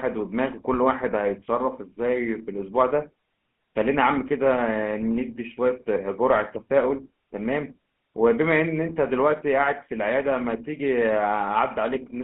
واحد ودماغه كل واحد هيتصرف ازاي في الاسبوع ده خلينا يا عم كده آه، ندي شوية آه، جرعة تفاؤل تمام وبما إن أنت دلوقتي قاعد في العيادة ما تيجي أعدي عليك